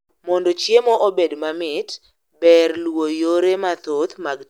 mondo chiemo obed mamit, ber luo yore mathoth mag